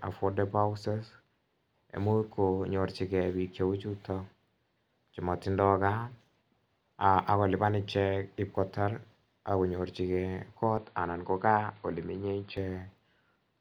affordable houses ak konyorchigei bik cheu Che matindoi gaa ak kolipan ichek Ib kotar ak konyorchigei kot anan ko gaa Ole menyei ichek